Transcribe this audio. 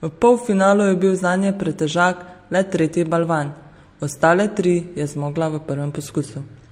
V polfinalu je bil zanjo pretežak le tretji balvan, ostale tri je zmogla v prvem poskusu.